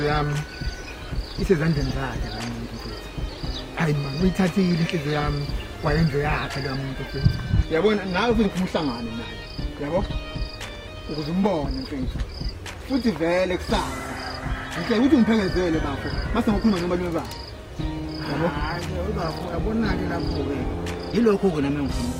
yami isezandenzaka la ngumuntu. Hayi, uyithathile inhliziyo yami kwaendlo yakhe la umuntu. Uyabona na kuphuma hlangana naye. Yabona? Ngoku zimbona into. Futhi vele kusaba. Ngike ukuthi ngiphengezele bako. Base ngophuma ngoba lwemva. yabonake lapho-ke yilokho-ke nami